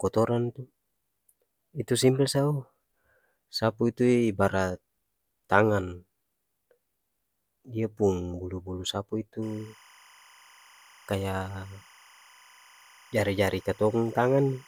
kotoran tu itu simpel sa oh sapu itu'e ibarat tangan dia pung bulu-bulu sapu itu kaya jari-jari katong tangan ni